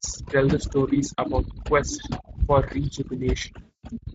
tell the stories about the quest for rejuvenation.